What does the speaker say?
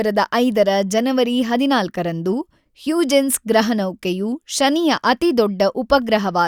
೨೦೦೫ರ ಜನವರಿ ೧೪ರಂದು, ಹ್ಯೂಜೆನ್ಸ್ ಗ್ರಹನೌಕೆಯು ಶನಿಯ ಅತಿದೊಡ್ಡ ಉಪಗ್ರಹವಾದ